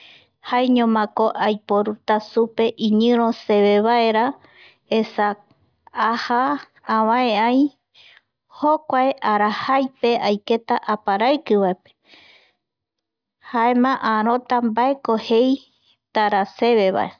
jaiñomako aiporu supe iñiro seve vaera esa aja avae ai jokuae arajaipe aiketa aparaikivaepe jaema aarota mbaerako jeita seve vae